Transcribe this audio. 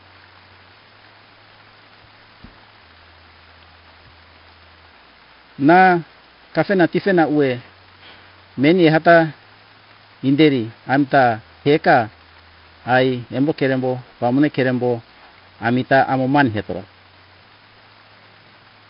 na kafen tifena uwe meni ata inderi amta eka ai embo kerembo pamone kerembo amita amo man ketora